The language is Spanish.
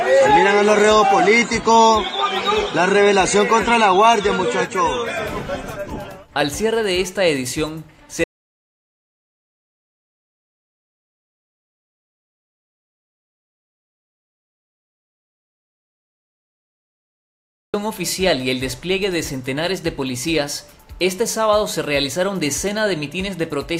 Miran a los políticos, la revelación contra la guardia, muchachos. Al cierre de esta edición, se oficial y el despliegue de centenares de policías, este sábado se realizaron decenas de mitines de protesta